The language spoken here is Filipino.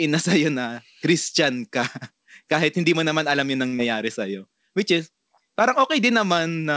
na sa'yo na Christian ka. kahit hindi mo naman alam yung nangyayari sa'yo. Which is, parang okay din naman